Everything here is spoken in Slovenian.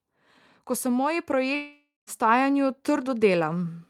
Ko so moji projekti nastajanju, trdo delam.